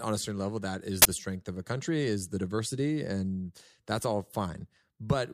on a certain level, that is the strength of a country is the diversity, and that's all fine. But